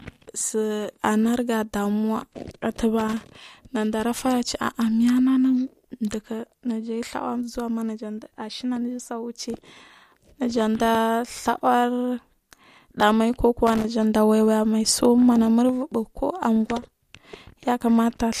su anarg ɗamuwa gadaba nada fara ci meyar anun ɗukuku ajayi ɗhawa izu amm aashina najasai wuce najaɗa ɗhaar ɗamai kukuwaɗa waiwayame so ma namurbu buh ku auguwa yakamata